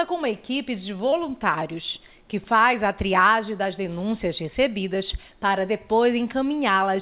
com uma equipe de voluntários que faz a triagem das denúncias recebidas para depois encaminhá-las